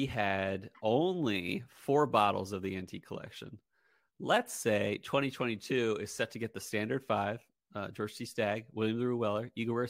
had only four bottles of the Antique collection. Let's say 2022 is set to get the standard five uh, George T. Stagg, William LaRue Weller, Eagle Rare